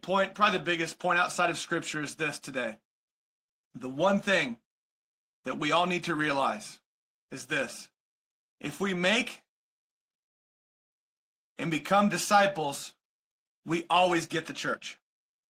point, probably the biggest point outside of Scripture is this today. The one thing that we all need to realize is this if we make and become disciples, we always get the church.